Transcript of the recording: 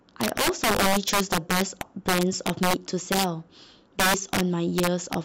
I also only choose the best brands of meat to sell based on my years of